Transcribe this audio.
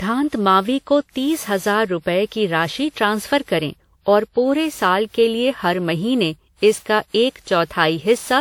सिद्धांत मावी को तीस हज़ार रुपये की राशि ट्रांसफ़र करें और पूरे साल के लिए हर महीने इसका एक चौथाई हिस्सा